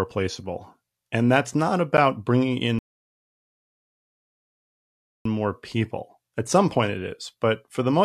replaceable. And that's not about bringing in more people. At some point, it is. But for the most